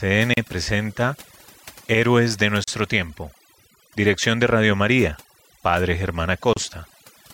ACN presenta Héroes de nuestro tiempo. Dirección de Radio María, Padre Germán Acosta.